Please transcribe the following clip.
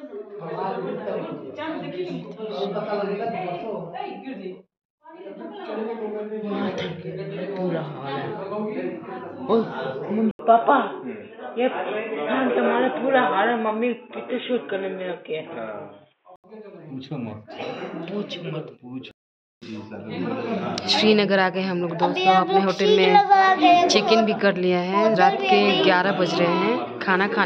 पूरा पापा ये धान के मारे पूरा हारा मम्मी पीते शूट करने में रखे हैं हाँ। पूछो मत मत पूछ श्रीनगर आ गए हम लोग दोस्तों अपने होटल में चेक इन भी कर लिया है रात के 11 बज रहे हैं खाना खाने